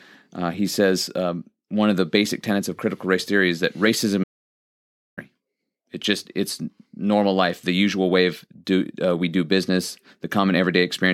Uh, he says um, one of the basic tenets of critical race theory is that racism It just it's normal life, the usual way of do uh, we do business, the common everyday experience